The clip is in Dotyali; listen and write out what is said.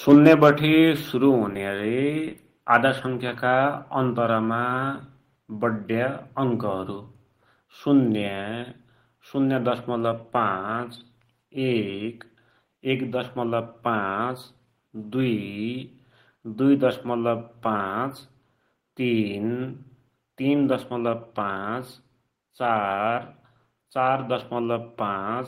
शून्या बठे शुरु हुन्या रे आधा संख्याका अन्तरमा बड्या अंकहरुः शून्य, शून्य दशमलब पाचँ, एक, एक दशमलब पाचँ, दुइ, दुइ दशमलब पाचँ, तीन, तीन दशमलब पाचँ, चार, चार दशमलब पाचँ,